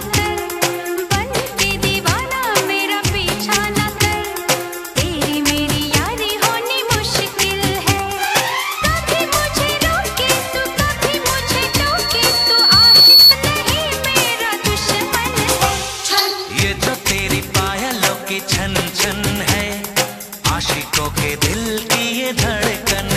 आशिकों के दिल की ये धड़कन